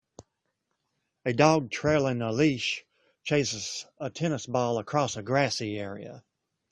A dog, trailing a leash, chases a tennis ball across a grassy area.